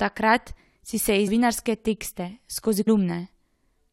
takrat si se novinarske tekste, skozi kolumne.